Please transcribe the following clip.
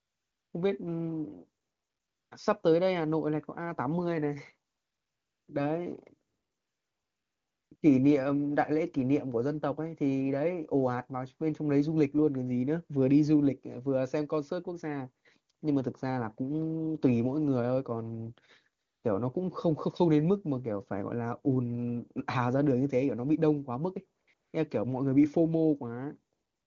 không biết ừ, sắp tới đây Hà Nội này có a tám mươi này đấy kỷ niệm đại lễ kỷ niệm của dân tộc ấy thì đấy ồ ạt vào bên trong đấy du lịch luôn còn gì nữa vừa đi du lịch vừa xem concert quốc gia nhưng mà thực ra là cũng tùy mỗi người thôi còn kiểu nó cũng không không không đến mức mà kiểu phải gọi là ùn hà ra đường như thế kiểu nó bị đông quá mức ấy Thế kiểu mọi người bị phô mô quá